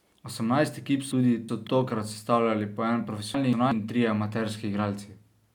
Osemnajst ekip so tudi tokrat sestavljali po en profesionalni in trije amaterski igralci.